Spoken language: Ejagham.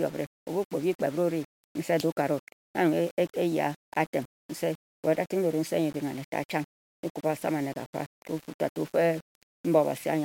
obhi-m-bi ori, do-ka-ri-wut. We ating na-orri nse yor a-ching